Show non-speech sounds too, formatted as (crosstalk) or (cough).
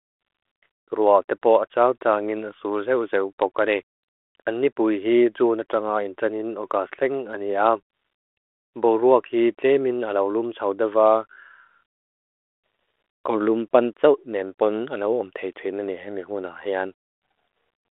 Rua tepo ataagin suzeu-zeu pokani. (hesitation) An ni pui hi tunatanga in tanin oga sling ani a. (hesitation) Bo ruak hi kli min alaulum thaw dava, (hesitation) gomlum panchok nenpon anu omtei tinani hemi huna hian.